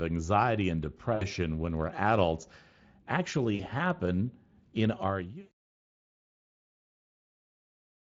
anxiety and depression when we're adults actually happen in our youth. And having said that, we've also talked